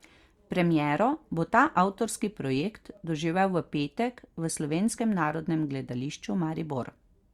Premiero bo ta avtorski projekt doživel v petek v Slovenskem narodnem gledališču Maribor.